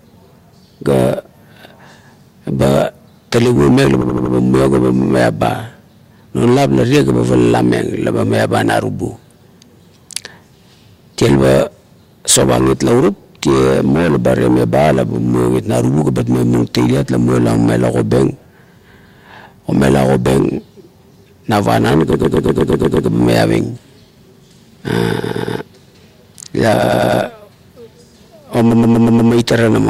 ga ba tale puomeng la ba myumiong meaba, non lap la tie ga ba palameng la ba meaba narubu, tie la ba sapana it naurup, tie muo la ba temiaba la ba mumiong it marubu ga ba memung it tatailiat ga ba omiala kobeng, omula kobeng na panan ga ba miaving la omeitara na